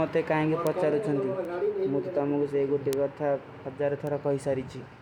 କାଈଂଗେ ପଚ୍ଚାର ଚଂଦୀ। ମୁଝେ ତାମୁଗସ ଏଗୋ ଦେଗା ଥା, ପଚ୍ଚାର ଥାରା ପହିଶାରୀଚୀ।